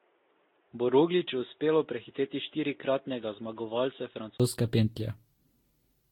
Bo Rogliču uspelo prehiteti štirikratnega zmagovalce francoske pentlje?